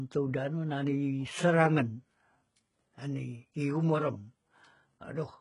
toudano nanei serangen anei yeyu morem adoh